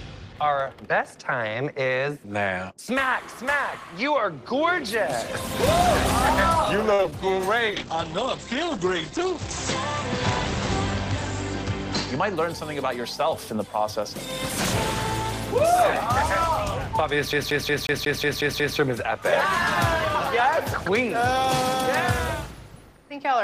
Our best time is now. Smack, smack. You are gorgeous. You look great. I know, I feel great too. You might learn something about yourself in the process. Bobby, this room is epic. Yeah. Yes, queen. yeah. I think y'all